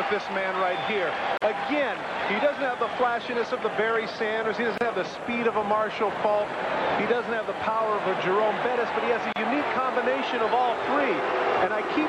with this man right here. Again, he doesn't have the flashiness of the Barry Sanders. He doesn't have the speed of a Marshall Faulk. He doesn't have the power of a Jerome Bettis, but he has a unique combination of all three. And I keep